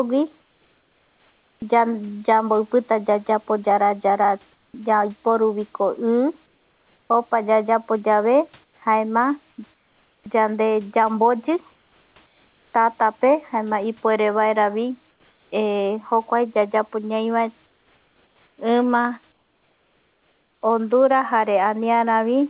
ya yamboipita yayapo yara yara yaiporuviko i opa yayapo yave jaem yande yamboyi tatape jaema ipuerevaera vi jokuae yayapo ñaivae ima ondura jare aniaravi